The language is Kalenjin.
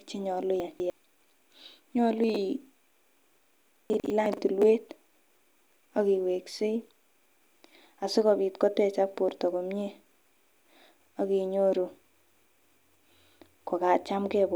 chenyolu iyai, nyolu ilany tulwet ak iweksei asikobit kotechak borto komie ak inyoru kokachamgee